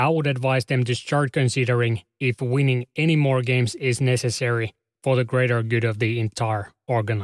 I would advise them to start considering if winning any more games is necessary for the greater good of the entire